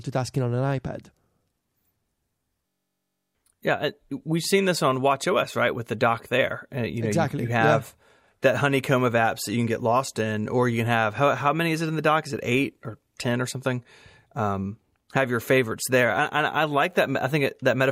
multitasking on an iPad. Yeah, uh, we've seen this on WatchOS, right? With the dock there, uh, you know, exactly. You, you have yeah. that honeycomb of apps that you can get lost in, or you can have how how many is it in the dock? Is it eight or ten or something? Um, have your favorites there. I, I, I like that. I think it, that